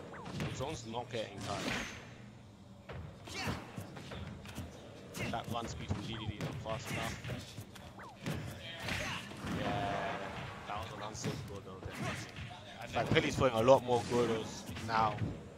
John's not getting tired. That land speed was really not fast enough. Yeah, that was an unsafe Gordo. Like, Billy's putting a lot more Gordos now.